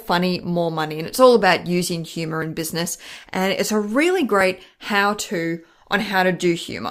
Funny, More Money, and it's all about using humor in business. And it's a really great how to on how to do humor.